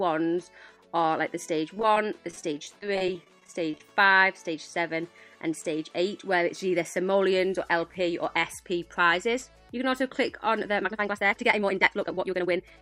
ones are like the stage one, the stage three, stage five, stage seven, and stage eight, where it's either simoleons or LP or SP prizes. You can also click on the magnifying glass there to get a more in-depth look at what you're going to win in that